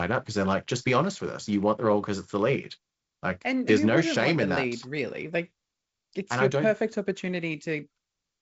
up because they're like, just be honest with us. You want the role because it's the lead. Like, and there's no shame in that. Lead, really, like it's a perfect opportunity to